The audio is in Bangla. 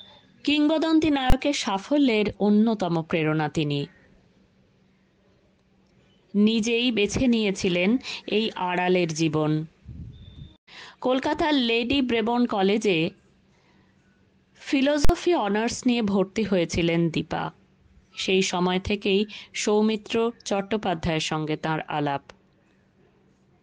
কিংবদন্তি নায়কের সাফল্যের অন্যতম প্রেরণা তিনি নিজেই বেছে নিয়েছিলেন এই আড়ালের জীবন কলকাতার লেডি ব্রেবন কলেজে ফিলোসফি অনার্স নিয়ে ভর্তি হয়েছিলেন দীপা সেই সময় থেকেই সৌমিত্র চট্টোপাধ্যায়ের সঙ্গে তার আলাপ